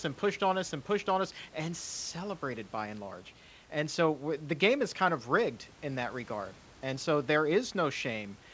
and pushed on us and pushed on us and celebrated by and large. And so the game is kind of rigged in that regard and so there is no shame.